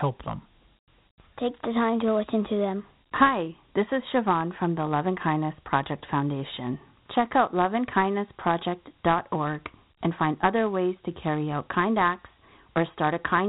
help them? Take the time to listen to them. Hi, this is Siobhan from the Love and Kindness Project Foundation. Check out loveandkindnessproject.org and find other ways to carry out kind acts or start a kindness